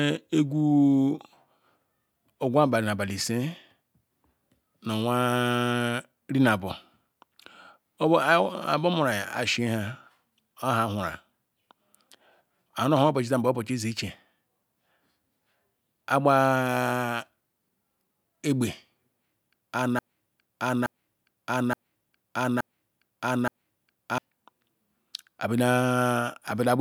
egwu ogu abali ni abali ise nu owah nrina-abo ehe amuru ayi ayi shi-nha orhahuru-a and obochi izukam bu obuchi izuike aigbah ah egbe aina ayibidah na agba